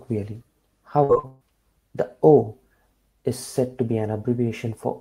Colloquially, however, the O is said to be an abbreviation for